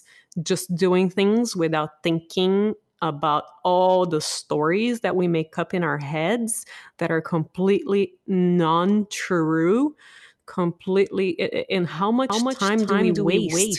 just doing things without thinking about all the stories that we make up in our heads that are completely non true, completely, and how much time do we waste?